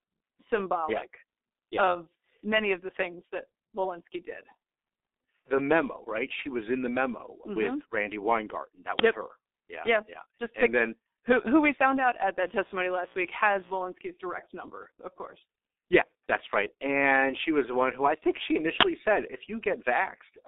symbolic yeah. Yeah. of many of the things that Walensky did the memo, right? She was in the memo mm-hmm. with Randi Weingarten. That was yep. her. Yeah. Yeah. Yeah. Just and pick, then who who we found out at that testimony last week has Walensky's direct number, of course. Yeah, that's right. And she was the one who I think she initially said, if you get vaxxed,